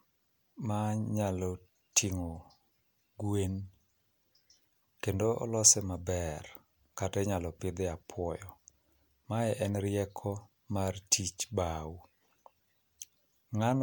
ma nyalo tingó gwen. Kendo olose maber, kata inyalo pidhe apuoyo. Mae en rieko, mar tij bao. Ngáno